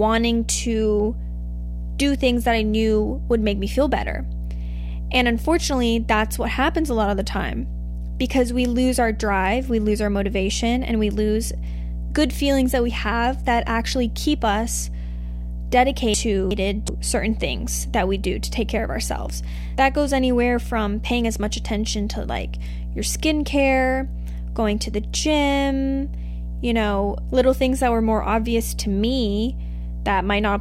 wanting to do things that I knew would make me feel better. And unfortunately, that's what happens a lot of the time because we lose our drive, we lose our motivation, and we lose good feelings that we have that actually keep us dedicated to certain things that we do to take care of ourselves. That goes anywhere from paying as much attention to like your skincare, going to the gym, you know, little things that were more obvious to me that might not